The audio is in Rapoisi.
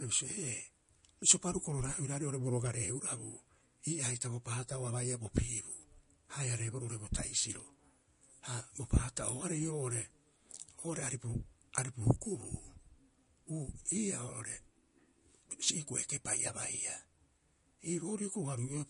bisio, ee bisio parukororaea oiraarei oo'ore bo rogare hurabuu, ii'aa hita bo paata'oo a baiia, o bo piibuu. A hae- hareeboroo oo'ore bo ta'isiro. Ha bo paata'ooarei oo'ore aripu aripu hukubuu ii'aa oo'ore si'i koe kepai abaiia. Ii boorii hioko'i uaha rui'oepa